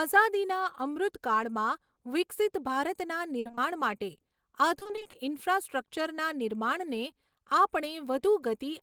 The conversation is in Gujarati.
આઝાદીના અમૃતકાળમાં વિકસીત ભારતના નિર્માણ માટે આધુનિક ઇન્ફ્રાસ્ટ્રક્ચરના નિર્માણને આપણે વધુ ગતિ